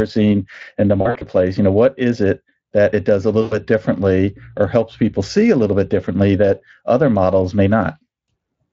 seen in the marketplace? You know, what is it that it does a little bit differently or helps people see a little bit differently that other models may not?